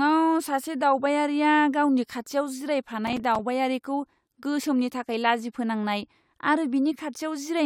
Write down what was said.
सासे दावबायारिया गावनि खाथियाव जिरायफानाय दावबायारिखौ गोसोमनि थाखाय लाजिफोनांनाय आरो बिनि खाथियाव जिरायनो